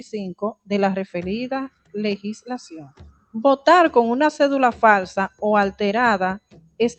285 de la referida legislación. Votar con una cédula falsa o alterada